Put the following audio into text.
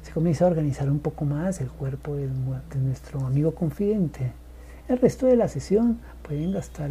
Se comienza a organizar un poco más el cuerpo de nuestro amigo confidente. El resto de la sesión pueden gastarlo